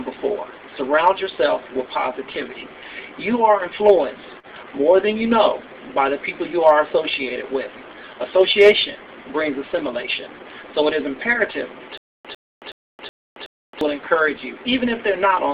number four. Surround yourself with positivity. You are influenced more than you know by the people you are associated with. Association brings assimilation. So it is imperative will encourage you, even if they're not on